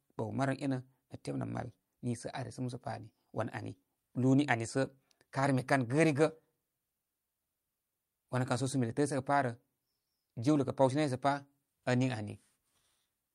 boaw marəm e'nə nə' temlə mal, niisə aa resənə musə pa ani. Wan ani, lubarubar ni ani sə karmi kar gə'rigə. Wanu kan səw sə mi re tə'ə' sə gə pā rə. Jiwlə kə' pawshe nay pa'